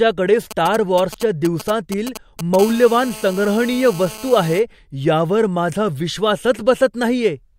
तुमच्याकडे स्टार वॉर्सच्या दिवसांतील मौल्यवान संग्रहणीय वस्तू आहे यावर माझा विश्वासच बसत नाहीये.